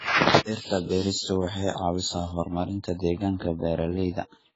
Dhirta beerista waxay caawisaa horumarinta deegaanka beeralayda.